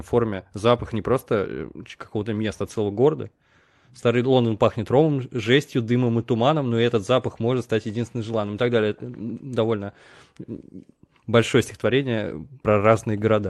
форме запах не просто э, какого-то места, а целого города. Старый Лондон пахнет ромом, жестью, дымом и туманом, но и этот запах может стать единственным желанным и так далее. довольно большое стихотворение про разные города.